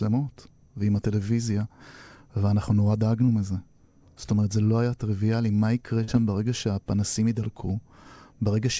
המצלמות. ועם הטלוויזיה, ואנחנו נורא דאגנו מזה. זאת אומרת, זה לא היה טריוויאלי, מה יקרה שם ברגע שהפנסים ידלקו, ברגע